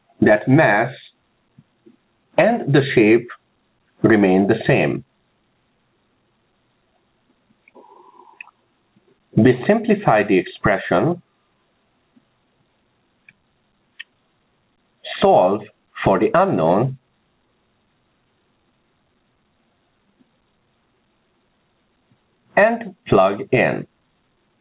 that mass and the shape remain the same. We simplify the expression, solve for the unknown, and plug in.